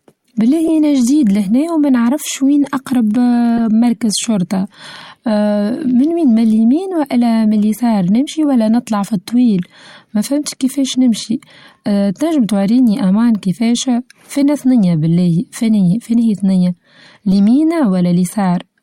بقولها أنا چديد لهنا وما نعرفش وين أقرب مركز شرطة اه من وين من اليمين والا ماليسار نمشي ولا نطلع في الطويل ما فهمتش كيفاش نمشي اه تنچم توريني أمان كيفاشا فينا ثنيا باللي فين هي فين هي ثنية لمينة ولا اليسار